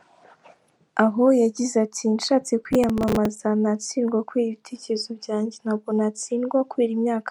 Aho yagize ati “Nshatse kwiyamamaza natsindwa kubera ibitekerezo byange, ntabwo natsindwa kubera imyaka